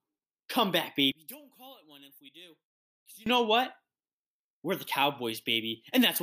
come back, baby. Don't call it one if we do. Because you know what? We're the Cowboys, baby. And that's